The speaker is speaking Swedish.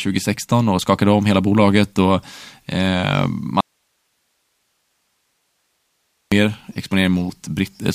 2016 eh, och skakade om hela bolaget. Och man mer exponering mot